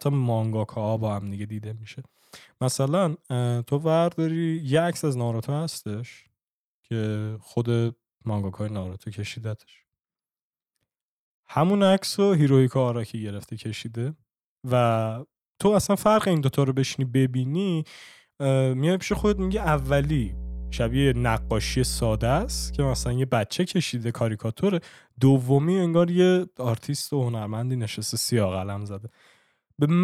مانگاکا ها با هم دیگه دیده میشه مثلا تو ورداری یه عکس از ناروتو هستش که خود مانگاکای ناروتو کشیدتش همون عکس رو هیرویکا آراکی گرفته کشیده و تو اصلا فرق این دوتا رو بشینی ببینی میای پیش خودت میگه اولی شبیه نقاشی ساده است که مثلا یه بچه کشیده کاریکاتوره دومی انگار یه آرتیست و هنرمندی نشسته سیاه قلم زده به